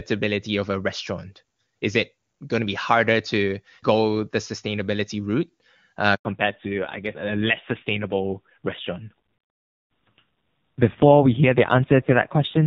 profitability of a restaurant? Is it going to be harder to go the sustainability route uh, compared to, I guess, a less sustainable restaurant? Before we hear the answer to that question,